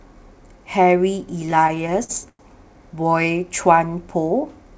Harry Elias Boey Chuan Poh